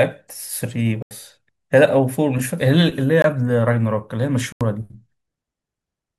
لعبت 3 بس هي لا أو 4 مش فاكر هي اللي اللي هي قبل راجناروك اللي هي المشهورة دي